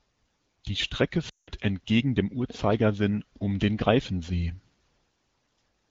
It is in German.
Die Strecke führt entgegen dem Uhrzeigersinn um den Greifensee.